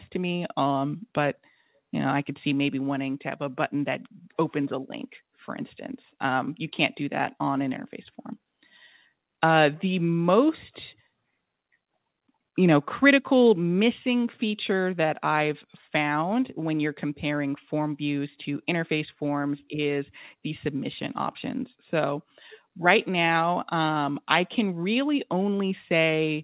to me, um, but you know, I could see maybe wanting to have a button that opens a link, for instance. Um, you can't do that on an interface form. Uh, the most you know, critical missing feature that I've found when you're comparing form views to interface forms is the submission options. So, right now, um, I can really only say,